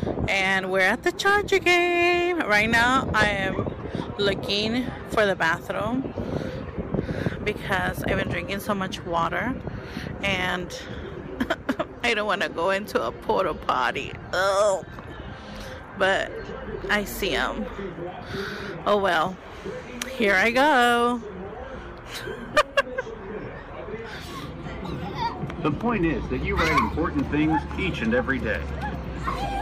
and we're at the Charger game. Right now I am looking for the bathroom because I've been drinking so much water and I don't want to go into a porta potty. Oh, but I see them. Oh well, here I go. the point is that you write important things each and every day.